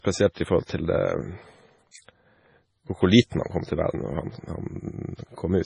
Spesielt i forhold til det på hvor liten han kom til å være når han han kom